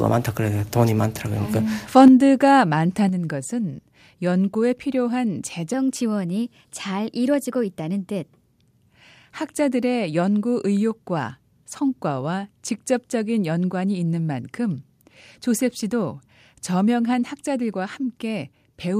많다 그래요. 돈이 많더라 그러니까 음. 펀드가 많다는 것은 연구에 필요한 재정 지원이 잘 이루어지고 있다는 뜻. 학자들의 연구 의욕과 성과와 직접적인 연관이 있는 만큼 조셉 씨도 저명한 학자들과 함께